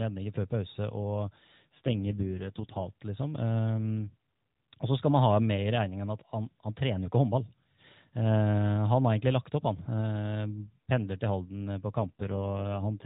redninger før pause og stenger buret totalt, liksom. Um, og så skal man ha med i regningen at han, han trener jo ikke håndball. Eh, han har egentlig lagt opp, han. Eh, pendler til Halden på kamper, og han